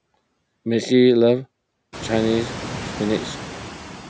Missie loves Chinese Spinach